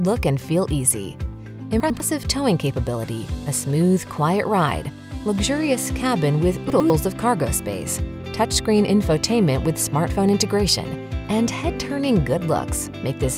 look and feel easy. Impressive towing capability, a smooth, quiet ride, luxurious cabin with oodles of cargo space, touchscreen infotainment with smartphone integration, and head-turning good looks make this